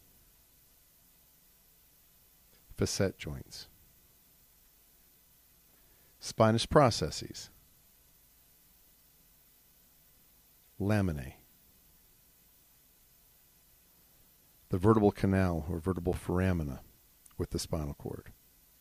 facet joints, spinous processes, laminae, the vertebral canal or vertebral foramina with the spinal cord.